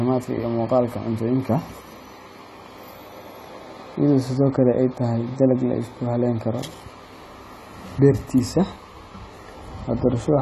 caafimaadka iyo muuqaalka cuntooyinka, iyadoo sidoo kale ay tahay dalag la isku halleyn karo beertiisa. Waa doorasho